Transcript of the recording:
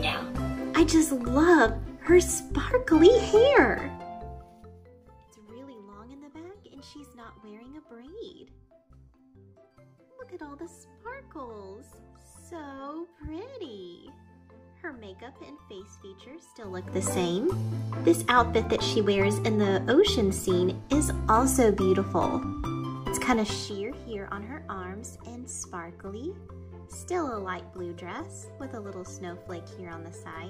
I just love her sparkly hair. It's really long in the back and she's not wearing a braid. Look at all the sparkles. So pretty. Her makeup and face features still look the same. This outfit that she wears in the ocean scene is also beautiful. It's kind of sheer here on her arms and sparkly, Still a light blue dress with a little snowflake here on the side.